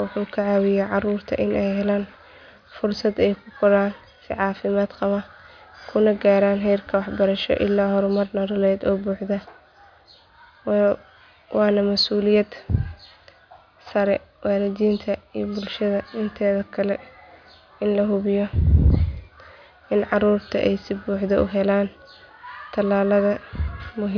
wuxuu ka caawiyaa caruurta inay helaan fursad ay ku koraan si caafimaad qaba kuna gaaraan heer waxbarasho iyo horumar nololeed oo buuxa waana masuuliyad saaran waalidiinta iyo bulshada inteeda kale in la hubiyo in caruurta ay si buuxda u helaan tallaalada